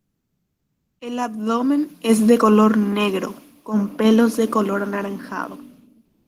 El abdomen es de color negro con pelos de color anaranjado.